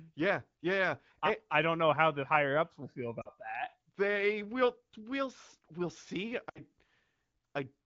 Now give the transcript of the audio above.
Yeah, yeah, yeah. I, and, I don't know how the higher ups will feel about that they will we'll we'll see. I I